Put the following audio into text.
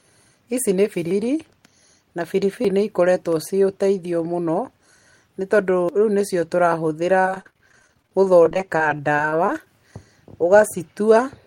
Ici nĩ biribiri na biribiri nĩikoretwo ciũteithio mũno nĩtondũ rĩu nĩcio tũrahũthĩra gũthondeka ndawa . ũgacitua